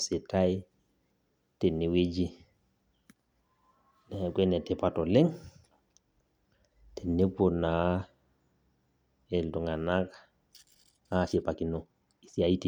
Enetipat teneshipakino iltunganak isiatin